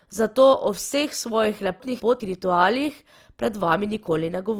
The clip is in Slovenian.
Zato o vseh svojih lepotnih ritualih pred vami nikoli ne